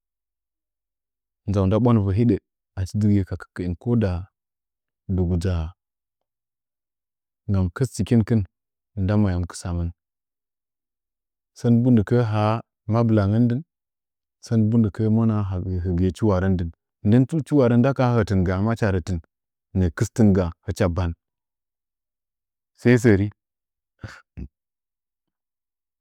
nʒau nda bwandɨvə hidə achi dʒigiye ka kəkəin ko daa dɨgu dʒaa nggam kɨsti kinkɨn nda ma yam kɨsamɨn, sən bundɨkəə haa mabɨlangən dɨn sen bundɨkəə munawaa həgɨye chiwarən dɨn ndən tsu chiwarən maka ha hətingaa macha rotin nə’ə kɨstɨnga hɨcha ban sən sərim